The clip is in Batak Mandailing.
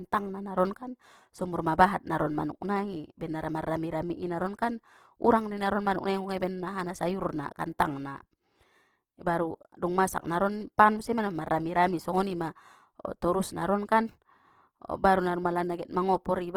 kantang naronkan so murmabahat non manuk nai ben na rap marrami-rami i naron urang de naron manuknai anggo nga ibaen ahana sayurna kantangna, baru dung masak naron pangan museng ma non marrami-rami songoni ma torus naron kan baru naron mala na get mangopor iba